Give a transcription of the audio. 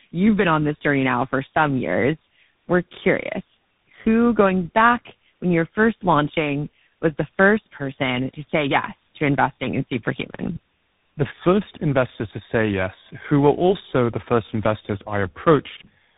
you've been on this journey now for some years. We're curious who, going back when you're first launching, was the first person to say yes to investing in Superhuman? The first investors to say yes, who were also the first investors I approached,